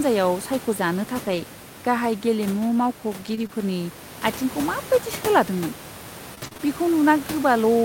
हान्जायाव सायख'जानो थाखाय गाहाय गेलेमु मावख'गिरिफोरनि आथिंखौ माबायदि सोलादोंमोन, बिखौ नुना गोबाल'